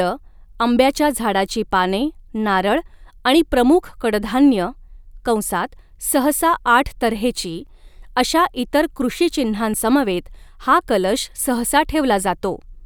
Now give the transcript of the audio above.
आंब्याच्या झाडाची पाने, नारळ आणि प्रमुख कडधान्य कंसात सहसा आठ तऱ्हेची अशा इतर कृषीचिन्हांसमवेत हा कलश सहसा ठेवला जातो.